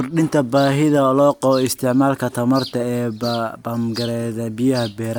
Kordhinta baahida loo qabo isticmaalka tamarta ee bamgareynta biyaha beeraha.